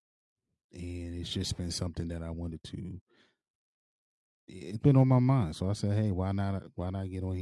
And it's just been something that I wanted to. It's been on my mind, so I said, "Hey, why not? Why not get on